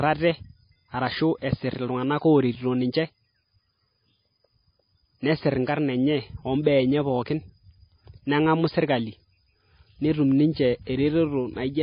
ate arashu esirr iltung'anak oretito ninche nesirr inkarrn enye ombaa enye pookin neng'amu sirkali netum ninche eretoto naijo